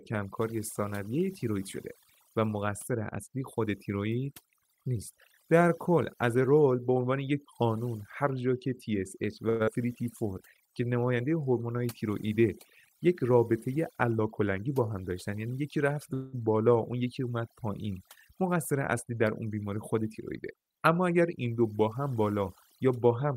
کمکاری ثانویه تیروید شده و مقصر اصلی خود تیروید نیست در کل از رول به عنوان یک قانون هر جا که TSH و تی فور که نماینده هورمونای تیرویده یک رابطه کلنگی با هم داشتن یعنی یکی رفت بالا اون یکی اومد پایین مقصر اصلی در اون بیماری خود تیرویده اما اگر این دو با هم بالا یا با هم